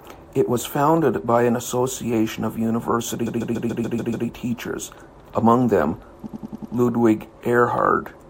It was founded by an association of university teachers, among them Ludwig Erhard.